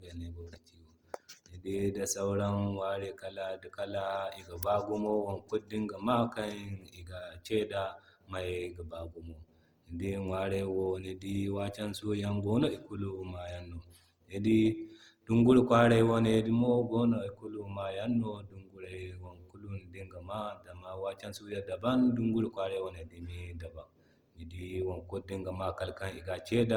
no aygogi ki wo. Ni dii da sauran ŋwarey kala ŋda kala iga baa gumo wokulu dinga ma kan iga kee da, mayay ga baa gumo. Ni dii ŋwarey wo waken-suuya yaŋ gono ikulu mayan no. Ni dii dunguri kwaray wane dumo gono ikulu maayan no. Dunguray wokulu dinga maa, zama waken suuya da ban dunguri kwaray wane ŋda ban. Ni dii wokulu dinga maa kala kan iga kee da